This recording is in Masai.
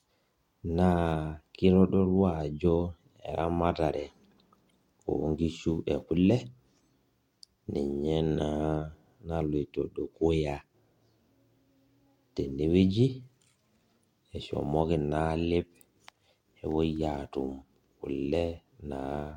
na kitodolu ajo eramatare onkoshu ekule naninye na naloito dukuya tenewueji eshomoki na alep nepuoi atum kule